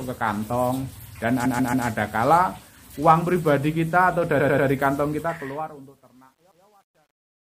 ke kantong dan ada kala uang pribadi kita atau dari kantong kita keluar untuk ternak ya wajar